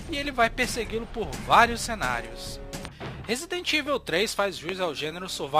e ele vai persegui-lo por vários cenários. Resident Evil 3 faz jus ao gênero survival